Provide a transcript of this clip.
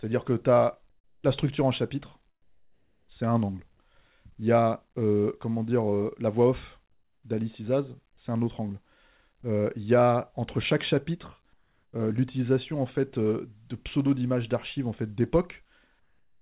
C'est-à-dire que tu as la structure en chapitre, c'est un angle. Il y a euh, comment dire euh, la voix off d'Alice Izaz, c'est un autre angle. Il y a entre chaque chapitre l'utilisation en fait de pseudo d'images d'archives en fait d'époque